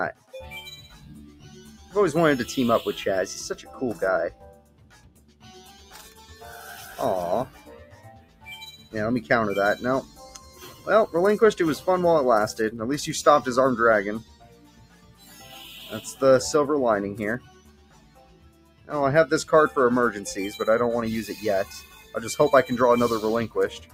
I've always wanted to team up with Chazz. He's such a cool guy. Aw. Yeah, let me counter that. No. Well, relinquished. It was fun while it lasted. At least you stopped his Armed Dragon. That's the silver lining here. Oh, I have this card for emergencies, but I don't want to use it yet. I just hope I can draw another Relinquished.